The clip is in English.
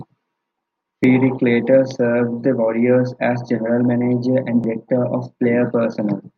Feerick later served the Warriors as general manager and director of player personnel.